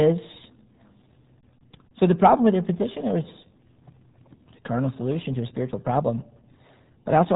is. So the problem with their petition, it was a carnal solution to a spiritual problem. But I also